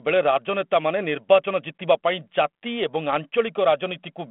ରାଜନେତାମାନେ ନିର୍ବାଚନ ଜିତିବା ପାଇଁ ଜାତି ଏବଂ ଆଞ୍ଚଳିକ ରାଜନୀତିକୁ